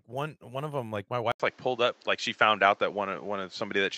one one of them like my wife like pulled up like she found out that one one of somebody that